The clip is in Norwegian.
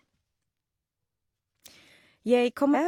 Jeg kommer